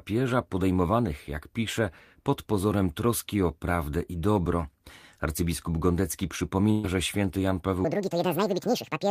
papieża, podejmowanych, jak pisze, pod pozorem troski o prawdę i dobro. Arcybiskup Gondecki przypomina, że święty Jan Paweł II to jeden z najwybitniejszych papieży